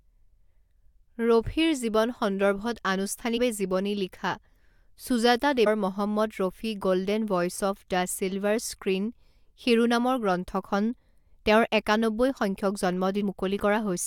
ৰফিৰ জীৱন সন্দৰ্ভত আনুষ্ঠানিকভাৱে জীৱনী লিখা সুজাতা দেৱৰ Mohammed Rafi Golden Voice of the Silver Screen শিৰোনামৰ গ্ৰন্থখন তেওঁৰ একান্নব্বৈ সংখ্যক জন্মদিনত মুকলি কৰা